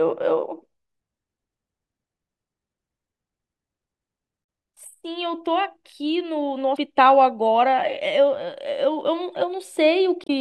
eu eu Sim, eu tô aqui no, no hospital agora. É, Eu, é, eu, eu, não- eu não sei o que, que,